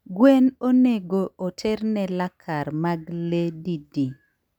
gwen onego oterne lakar mag lee didi?